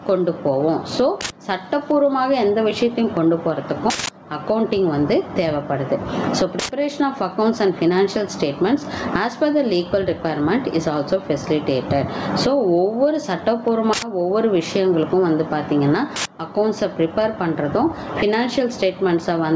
கொண்டு போவோம் ஸோ சட்டப்பூர்வமாக எந்த விஷயத்தையும் கொண்டு போகிறதுக்கும் அக்கௌண்டிங் வந்து தேவைப்படுது so preparation of accounts and financial statements as per the legal requirement is also facilitated so ஒவ்வொரு சட்டப்பூர்வமான ஒவ்வொரு விஷயங்களுக்கும் வந்து பார்த்திங்கன்னா அக்கௌண்ட்ஸை ப்ரிப்பேர் பண்ணுறதும் ஃபினான்ஷியல் ஸ்டேட்மெண்ட்ஸை